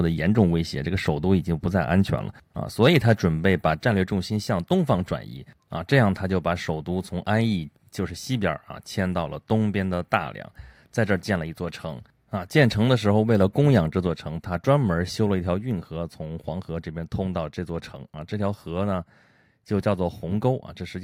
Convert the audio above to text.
的严重威胁，这个首都已经不再安全了啊，所以他准备把战略重心向东方转移啊，这样他就把首都从安邑，就是西边啊，迁到了东边的大梁，在这儿建了一座城。啊，建成的时候，为了供养这座城，他专门修了一条运河，从黄河这边通到这座城。啊，这条河呢，就叫做鸿沟。啊，这实际